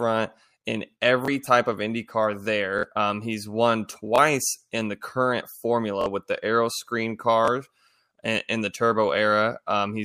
front in every type of IndyCar there. Um, he's won twice in the current formula with the Aero Screen cars in, the Turbo era. Um, he's